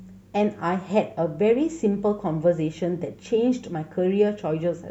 and I had a very simple conversation that changed my career choices